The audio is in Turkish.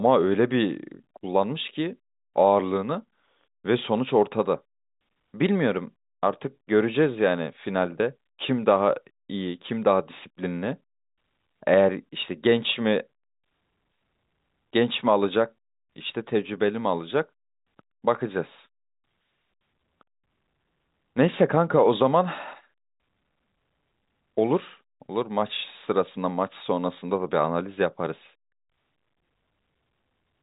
Ama öyle bir kullanmış ki ağırlığını ve sonuç ortada. Bilmiyorum. Artık göreceğiz yani finalde kim daha iyi, kim daha disiplinli. Eğer işte genç mi genç mi alacak, işte tecrübeli mi alacak bakacağız. Neyse kanka o zaman olur. Olur maç sırasında, maç sonrasında da bir analiz yaparız.